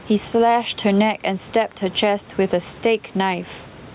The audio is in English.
he slashed her neck and stabbed her chest with a steak knife